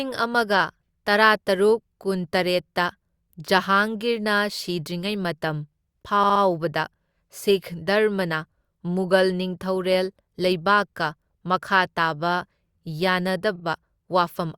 ꯑꯃꯒ ꯇꯔꯥꯇꯔꯨꯛ ꯀꯨꯟꯇꯔꯦꯠꯇ ꯖꯍꯥꯡꯒꯤꯔꯅ ꯁꯤꯗ꯭ꯔꯤꯉꯩ ꯃꯇꯝ ꯐꯥꯎꯕꯗ ꯁꯤꯈ ꯙꯔꯃꯅ ꯃꯨꯘꯜ ꯅꯤꯡꯊꯧꯔꯦꯜ ꯂꯩꯕꯥꯛꯀ ꯃꯈꯥ ꯇꯥꯕ ꯌꯥꯅꯗꯕ ꯋꯥꯐꯝ